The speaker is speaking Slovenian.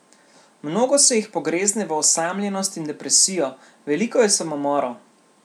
Mnogo se jih pogrezne v osamljenost in depresijo, veliko je samomorov.